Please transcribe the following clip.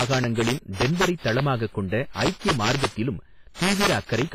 மாகாணங்களின் டென்வரைத் தளமாகக் கொண்ட ஐக்கிய மார்க்கத்திலும் தீவிர அக்கறை